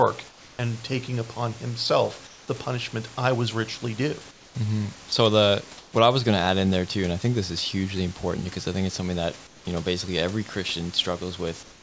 work and taking upon himself the punishment I was richly due. Mm-hmm. So the what I was going to add in there too, and I think this is hugely important because I think it's something that you know basically every Christian struggles with